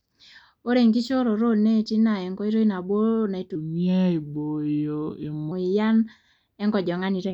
ore enkishooroto ooneeti naa enkoitoi nabo naitumiai aaibooyo in mweyian enkajang'ani te